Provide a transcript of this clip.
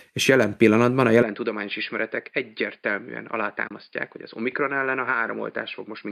és jelen pillanatban a jelen tudományos ismeretek egyértelműen alátámasztják, hogy az Omikron ellen a három oltás fog most